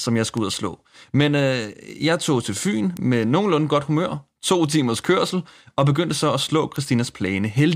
som jeg skulle ud og slå. Men øh, jeg tog til Fyn med nogenlunde godt humør, to timers kørsel, og begyndte så at slå Christinas plæne.